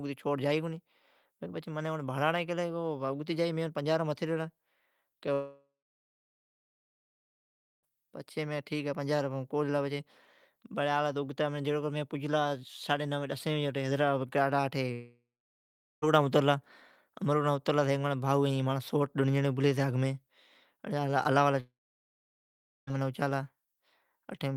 جا، مین اون کیلی بھاڑاڑی مانٹھ چھوڑی تائین جا بھاڑا گیلا۔ مین 10 بجی آھوریاڑی پکیم پجلا۔ مانجی سوٹ ائین بھائو ابھلی ھتی اللہ